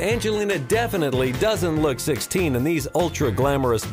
Angelina definitely doesn't look 16 in these ultra glamorous